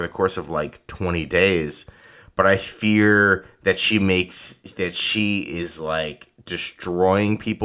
the course of like 20 days but I fear that she makes that she is like destroying people